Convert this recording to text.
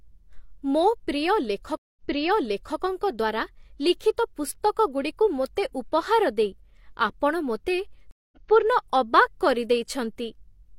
ମୋ ପ୍ରିୟ ଲେଖକଙ୍କ ଦ୍ୱାରା ଲିଖିତ ପୁସ୍ତକଗୁଡ଼ିକୁ ମୋତେ ଉପହାର ଦେଇ ଆପଣ ମୋତେ ସମ୍ପୂର୍ଣ୍ଣ ଅବାକ୍ କରିଦେଇଛନ୍ତି!